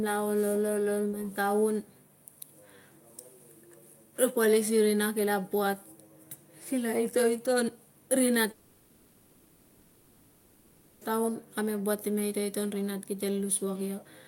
la ololol man taun ri polis i rina kila buat kita itojten rinat